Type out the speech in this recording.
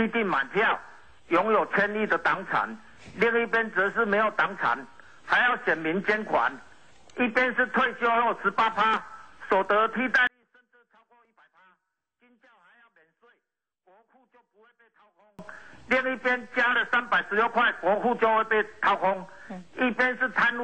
必定买票、拥有权亿的党产，另一边则是没有党产还要选民捐款，一边是退休后十八趴所得替代率甚至超过一百趴，金教还要免税，国库就不会被掏空。另一边加了三百十六块，国库就会被掏空。一边是贪污